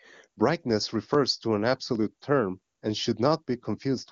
Brightness refers to an absolute term and should not be confused